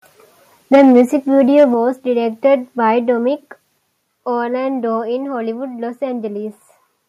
The music video was directed by Dominic Orlando in Hollywood, Los Angeles.